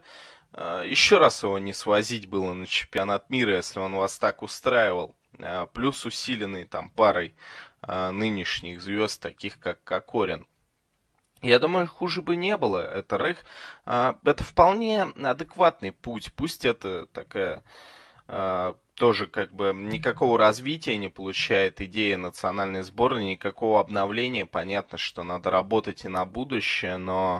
а, еще раз его не свозить было на чемпионат мира, если он вас так устраивал? Э, плюс усиленный там парой э, нынешних звезд, таких как Кокорин. Я думаю, хуже бы не было, это Во-вторых, это вполне адекватный путь, пусть это такая а, тоже как бы никакого развития не получает идея национальной сборной, никакого обновления. Понятно, что надо работать и на будущее, но